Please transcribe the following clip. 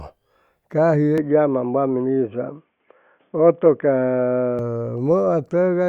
caji yamam wa min hizam otro ca mʉa tʉgay